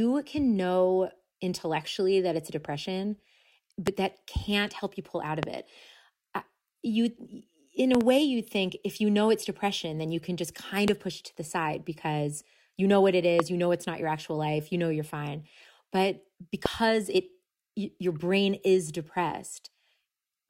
can know intellectually that it's a depression, but that can't help you pull out of it. Uh, you in a way you think if you know it's depression, then you can just kind of push it to the side because you know what it is, you know it's not your actual life, you know you're fine. But because it your brain is depressed,